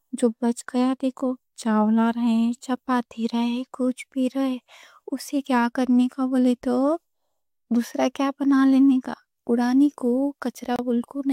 جو بچ گیا، دیکھو، چاول رہے، چپاتی رہے، کچھ پی رہے۔ اس سے کیا کرنے کا، بولے تو، دوسرا کیا بنا لینے کا، اڑانی کو۔ کچرا بالکل